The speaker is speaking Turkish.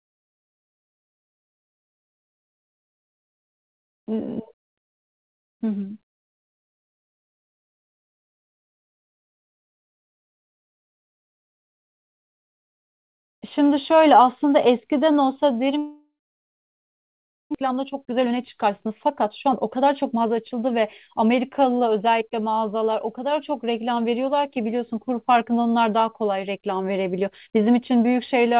Hı hı. Şimdi şöyle aslında eskiden olsa derim reklamda çok güzel öne çıkarsın. Fakat şu an o kadar çok mağaza açıldı ve Amerikalı özellikle mağazalar o kadar çok reklam veriyorlar ki biliyorsun kur farkında onlar daha kolay reklam verebiliyor. Bizim için büyük şeyler